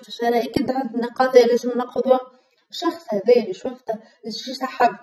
ف الشارع أكيد عندنا نضايا لازم ننقضوها، الشخص هذايا مش وقته ليش سحبت